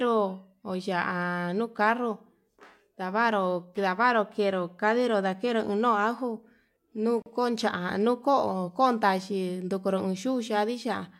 o ya nuu carro yavanro yavanro kenró ndakero uun no'a ajo nuu koncha'a, nuko kontaxhi ndukurun nduu n dixhia